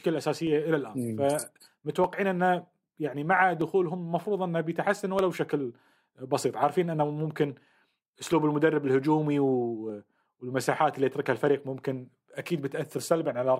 الاساسيه الى الان فمتوقعين انه يعني مع دخولهم المفروض انه بيتحسن ولو بشكل بسيط عارفين انه ممكن اسلوب المدرب الهجومي والمساحات اللي يتركها الفريق ممكن اكيد بتاثر سلبا على